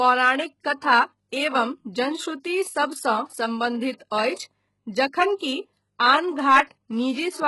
पौराणिक कथा एवं जनश्रुति सभसँ सम्बन्धित अछि जखनकि आन घाट निजी